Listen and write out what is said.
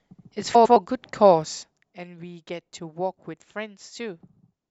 it's for a good cause and we get to walk with friends too